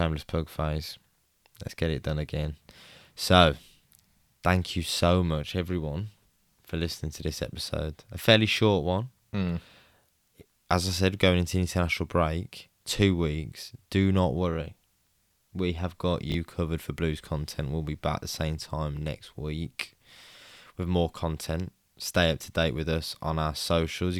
shameless plug Faze. Let's get it done again. So, thank you so much, everyone, for listening to this episode. A fairly short one. Mm. As I said, going into international break, two weeks. Do not worry. We have got you covered for blues content. We'll be back at the same time next week with more content. Stay up to date with us on our socials. You